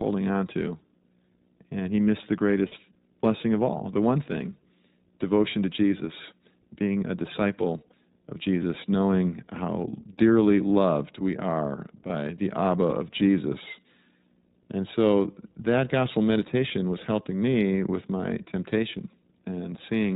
holding on to. And he missed the greatest blessing of all, the one thing devotion to Jesus, being a disciple of Jesus, knowing how dearly loved we are by the Abba of Jesus. And so that gospel meditation was helping me with my temptation and seeing